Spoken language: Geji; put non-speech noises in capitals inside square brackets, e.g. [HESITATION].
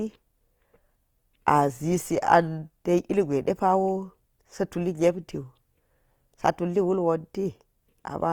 a zisi [HESITATION] an ten ilgusai depawo sa tulli emti, sa tulli wul wonti amma